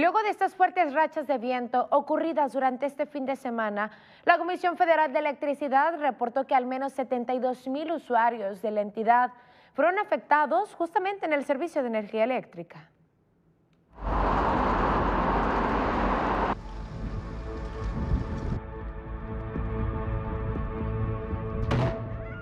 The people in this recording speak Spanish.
luego de estas fuertes rachas de viento ocurridas durante este fin de semana, la Comisión Federal de Electricidad reportó que al menos 72 mil usuarios de la entidad fueron afectados justamente en el servicio de energía eléctrica.